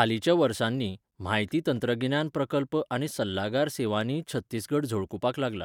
हालींच्या वर्सांनी, म्हायती तंत्रगिन्यान प्रकल्प आनी सल्लागार सेवांनीय छत्तीसगड झळकुपाक लागलां.